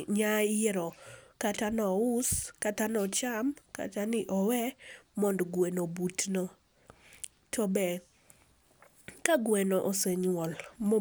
nyalo yiero kata ni ous, kata ni ocham, kata ni owe mondo gweno obutno. To be ka gweno osenyuol